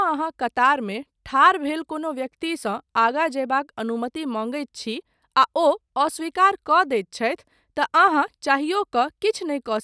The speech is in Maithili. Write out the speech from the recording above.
अहाँ कतारमे ठाढ़ भेल कोनो व्यक्तिसँ आगा जयबाक अनुमति मँगैत छी, आ ओ अस्वीकार कऽ दैत छथि तँ अहाँँ चाहियो कऽ किछु नहि कऽ